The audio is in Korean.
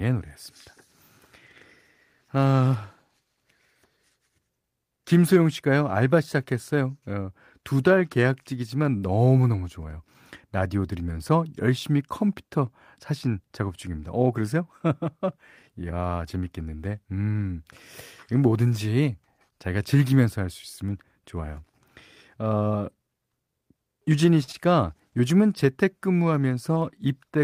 노래였습니다. 아... 김소영 씨가요, 알바 시작했어요. 어, 두달 계약직이지만 너무너무 좋아요. 라디오 들으면서 열심히 컴퓨터 사진 작업 중입니다. 어, 그러세요? 이야, 재밌겠는데. 음, 이건 뭐든지 자기가 즐기면서 할 수 있으면 좋아요. 어, 유진희 씨가 요즘은 재택근무하면서 입대고